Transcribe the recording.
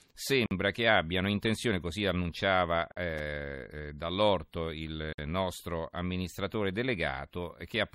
sembra che abbiano intenzione, così annunciava eh, eh, dall'orto il nostro amministratore delegato, che a